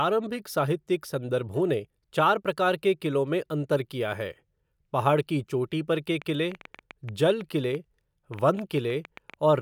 प्रारंभिक साहित्यिक संदर्भों ने चार प्रकार के किलों में अंतर किया है - पहाड़ की चोटी पर के किले, जल किले, वन किले और